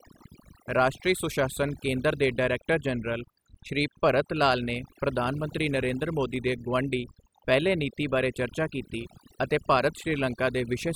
ਰਾਸ਼ਟਰੀ ਸੁਸ਼ਾਸਨ ਕੇਂਦਰ ਦੇ ਡਾਇਰੈਕਟਰ ਜਨਰਲ ਸ਼੍ਰੀ ਭਰਤ ਲਾਲ ਨੇ ਪ੍ਰਧਾਨ ਮੰਤਰੀ ਨਰੇਂਦਰ ਮੋਦੀ ਦੇ ਗੁਆਢੀ ਪਹਿਲੇ ਨੀਤੀ ਬਾਰੇ ਚਰਚਾ ਕੀਤੀ ਅਤੇ ਭਾਰਤ ਸ੍ਰੀਲੰਕਾ ਦੇ ਵਿਸ਼ੇ